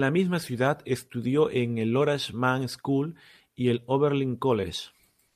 la misma ciudad estudió en el Horace Mann School y el Oberlin College.